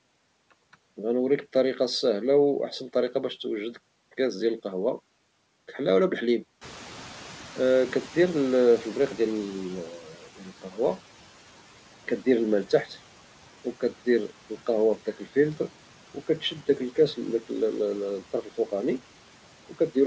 نوريك أسهل وأحسن طريقة باش توجد كاس ديال القهوة، كحلة أو بالحليب، كدير الماء في البريق ديال القهوة، الماء كديرو تحت، وكدير القهوة في داك الفيلتر، وكتشد الكاس الفوقاني د البريقوكديرو